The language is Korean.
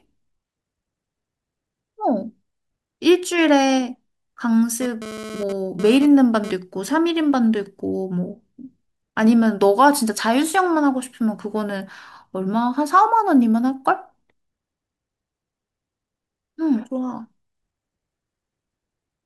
일주일에 강습 뭐 매일 있는 반도 있고 3일인 반도 있고 뭐 아니면 너가 진짜 자유수영만 하고 싶으면 그거는 얼마 한 4, 5만 원이면 할걸? 응, 좋아.